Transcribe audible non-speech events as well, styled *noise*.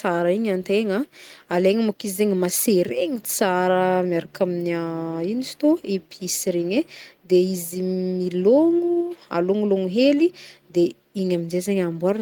tsara igny antegna, alaigna môko izy zegny maseregny tsara miaraka amina *hesitation* ino izy tô? Epice regny, izy milôgno alôgnolôgno hely, de igny amzay zegny